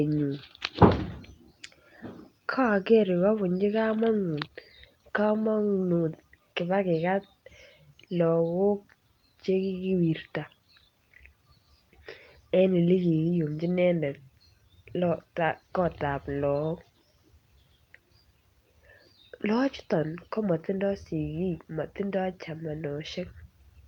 koger kabunji kamanut kibakigat lagok Che kikiwirta en Ole ki kiyumji inendet kotab lagok lagochuton ko matindoi sigik tindo chamanosiek